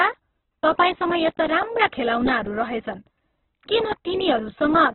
तपाईँसँग यस्ता राम्रा खेलौनाहरू रहेछन्। के म तिनीहरूसँग